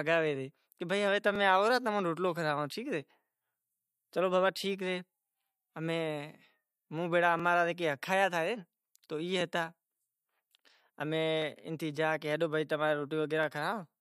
منگوائے